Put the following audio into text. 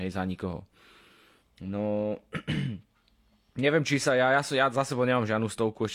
hej, za nikoho. No, neviem či sa ja, ja, ja za sebou nemám žiadnu stovku, ešte